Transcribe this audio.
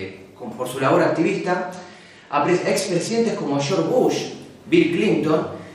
por su labor activista, a expresidentes como George Bush, Bill Clinton,